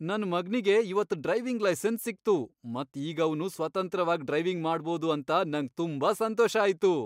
ನನ್ ಮಗ್ನಿಗೆ ಇವತ್ ಡ್ರೈವಿಂಗ್ ಲೈಸೆನ್ಸ್ ಸಿಕ್ತು ಮತ್ ಈಗ ಅವ್ನು ಸ್ವತಂತ್ರವಾಗ್ ಡ್ರೈವಿಂಗ್ ಮಾಡ್ಬೋದು ಅಂತ ನಂಗ್ ತುಂಬಾ ಸಂತೋಷ ಆಯ್ತು.